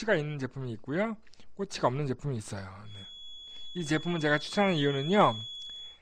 있는 제품이 있고요. 꼬치가 없는 제품이 있어요. 네. 이 제품은 제가 추천하는 이유는요.